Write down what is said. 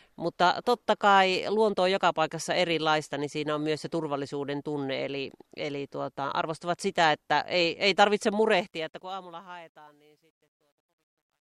Mutta totta kai luonto on joka paikassa erilaista, niin siinä on myös se turvallisuuden tunne. Eli, eli tuota, arvostavat sitä, että ei, ei tarvitse murehtia, että kun aamulla haetaan, niin sitten tuota sovittu aikaa